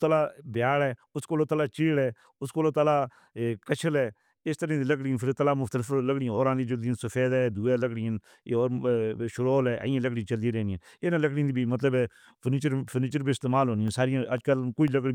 تلے بیاڑ ہے، اُس کول تلے چیل ہے، اُس کول تلے اک کچھل ہے، ایس طرح دیاں لکڑیاں توں تلے مختلف لکڑیاں تے جو سفید ہے، دوئے لکڑی ہے تے غیر شفاف ہے تے اِیہی لکڑی چلدی پئی ہے۔ ایہناں لکڑیاں دا مطلب فرنیچر، فرنیچر وی استعمال ہووے، سارا۔ اج کل کوئی لکڑی